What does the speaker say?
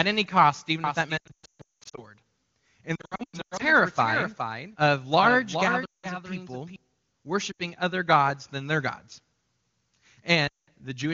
any cost, even if that meant the sword. And the Romans were terrified of large gatherings of people worshiping other gods than their gods. And the Jewish